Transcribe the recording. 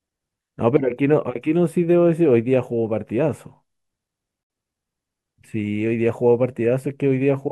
No, pero aquí no, aquí no sí debo decir, hoy día jugó partidazo. Sí, hoy día jugó partidazo, es que hoy día jugó